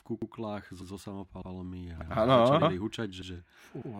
kuklách so samopalmi a ano. začali hučať, že Fúha.